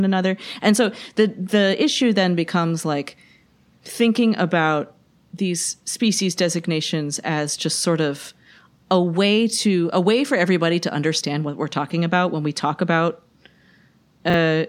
another. And so the the issue then becomes like thinking about these species designations as just sort of a way to a way for everybody to understand what we're talking about when we talk about uh,